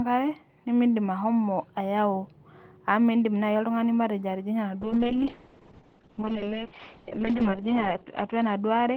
enkare nimidim ashomo ayau amu midim naaji oltungani matejo atijinga enaduo meli amu elelek midim atijinga atua enaduo are